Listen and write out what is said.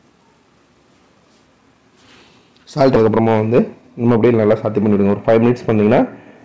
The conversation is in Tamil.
சால்ட் பண்ணதுக்கப்புறமா வந்து நம்ம அப்படியே நல்லா சாத்தி பண்ணிவிடுங்க ஒரு ஃபைவ் மினிட்ஸ் பண்ணிங்கன்னா